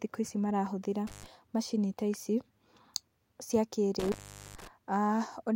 thikũ-ici marahũthĩra macini ta ici cia kĩrĩu, aah ũndũ